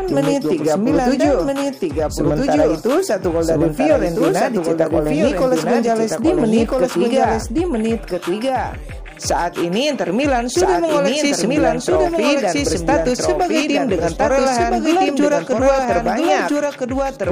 di menit 29 dan menit 37. Sementara itu, satu gol dari Fiorentina dicetak oleh Nicolas Gonzalez di menit ketiga. Saat ini Inter Milan sudah mengoleksi 9 trofi dan berstatus sebagai tim dengan perolehan gelar juara kedua